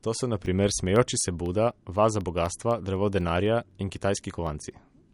To so na primer smejoči se Buda, vaza bogastva, drevo denarja in kitajski kovanci.